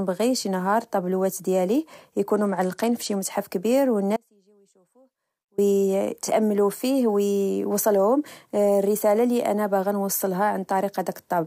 ونبغي شي نهار طابلو ديالي يكونو معلقين فشي متحف كبير والناس ويتأملوا فيه ووصلهم الرسالة لي انا باغي نوصلها عن طريق هاداك الطابلو